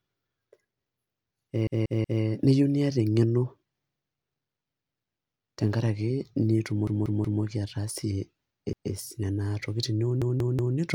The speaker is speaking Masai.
neyieu niata eng'eno tenkaraki nitumoki ataasie nena tokiting niunito,